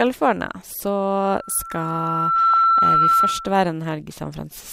California, så skal vi først være en helg i San